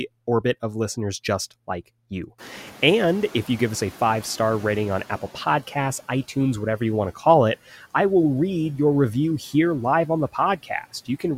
orbit of listeners just like you. And if you give us a five star star rating on Apple Podcasts, iTunes, whatever you want to call it, I will read your review here live on the podcast. You can